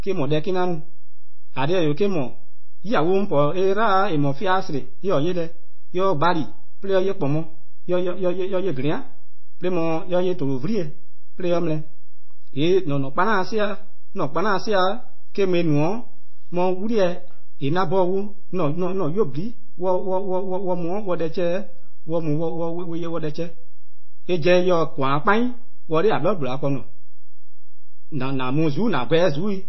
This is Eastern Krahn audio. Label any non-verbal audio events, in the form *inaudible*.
eh-: no deh 'an no-a, :eh :korn dhih eh 'wee', eh-: 'dhu, tior 'on po-eh dlan :eh :mor fean' sehn eh-a 'ye deh, :mor eh gbali: 'de eh 'ye :kpabor', 'de eh 'ye :glean', 'de mor eh 'ye :tolovlie', 'de eh mla-eh. :yee' :an-a' 'zorn 'si-eh 'an-a' 'zorn 'si-eh-: eh-: mu-eh no 'de 'wli-eh :eh 'an 'bhorn-a dee *hesitation* 'an-a' 'nynuu: 'nyene *hesitation* on 'ye-a mu on 'ye-a 'deh chean, on 'ye mu *hesitation* on 'ye 'ye on 'ye deh chean'. Eh 'jeh eh :se :koan'-a 'kpai-eh or se 'noror :a 'bli :ne. *hesitation* :an mu :zuku' :an gweh 'de :zuku' 'weh.